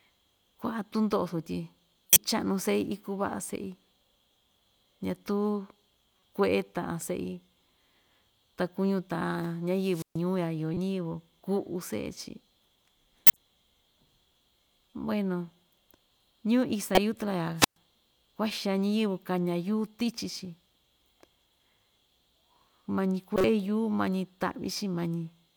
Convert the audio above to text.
kua'a tundo'o sutyi icha'nu se'i ikuu va'a se'i ñatuu kue'e ta'an se'i ta kuñu ta'an ñayɨvɨ ñuu‑ya iyo ñiyɨvɨ ku'u se'e‑chi bueno ñuu ixtayutla ya kua'a xan ñiyɨvɨ kaña yuu tichi‑chi mañi kue'e yuu mañi ta'vi‑chi mañi.